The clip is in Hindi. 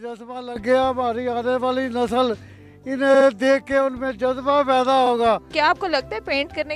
मुजस्मा लग गया हमारी आने वाली नस्ल इन्हें देख के उनमें जज्बा पैदा होगा क्या आपको लगता है पेंट करने